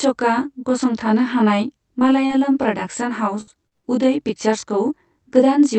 कुंचकआ गसंथानो हानाय Malayalam production house Uday पिक्सार्सखौ गोदान जीउ